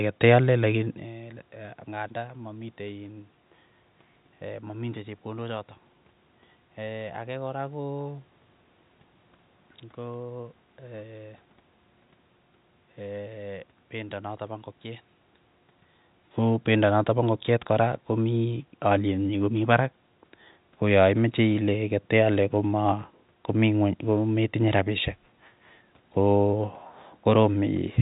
keteale lakini kanda mamitei iin mamitei chepkondo chotok, ake kora ko ko ee pendo notok pa ingokiet, ko pendo notok pa ingokiet kora komii alyet nyi komii parak, koyaimache ile keteale koma komii ingweny kometinye rapishek ko koroom